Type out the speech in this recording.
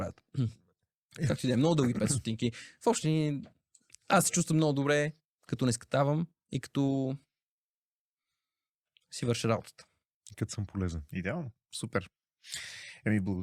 правят. Е. Както и да е, много дълги 5 стотинки. В общи, аз се чувствам много добре, като не скатавам и като си върша работата. И като съм полезен. Идеално. Супер. Еми, благодарим